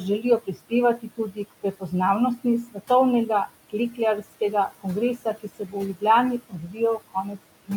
želijo prispevati tudi k prepoznavnosti svetovnega klekljarskega kongresa, ki se bo v Ljubljani odvijal konec